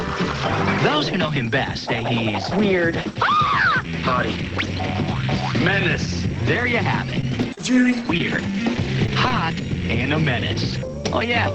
Those who know him best say he's weird, ah! menace. There you have it. Tajiri. Weird, hot, and a menace. Oh yeah, did